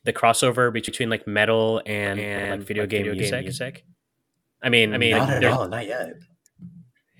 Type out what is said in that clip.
the crossover between like metal and like video game music i mean not like, at there's... all not yet